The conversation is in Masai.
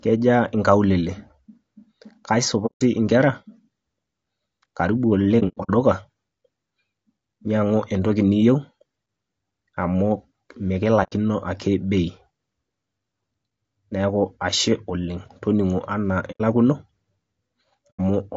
Kejaa inkaulele? Kaisupati inkera? Karibu oleng' olduka nyang'u entoki niyieu amu mikilaikino ake bei. Neeku ashe oleng'. Toning'o enaa ilakuno, amu